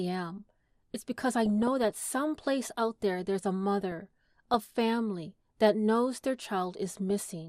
am. It's because I know that someplace out there there's a mother, a family, that knows their child is missing.